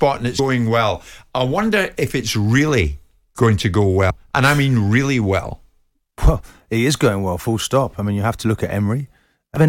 spot, and it's going well. I wonder if it's really going to go well, and I mean really well. Well, it is going well, full stop. I mean, you have to look at Emery. of an